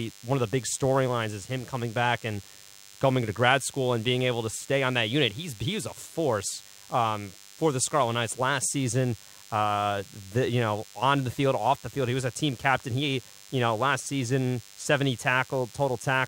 one of the big storylines is him coming back and coming to grad school and being able to stay on that unit. He's he was a force um, for the Scarlet Knights last season. Uh, the, you know, on the field, off the field, he was a team captain. He, you know, last season seventy tackle total